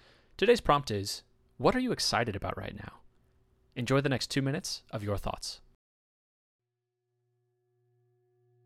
Today's prompt is What are you excited about right now? Enjoy the next two minutes of your thoughts.